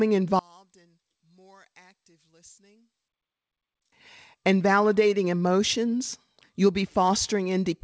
involved in more active listening and validating emotions. You'll be fostering